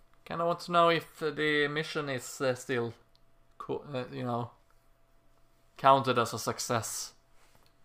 Kind of want to know if the mission is uh, still, uh, you know, counted as a success.